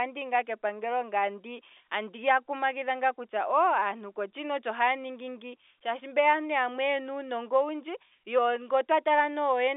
andihi ngaa kepangelo, ngaye andiya kumagidha kutya aantu kochina otsho haaningi ngi, shaashi nge otwa tala nango,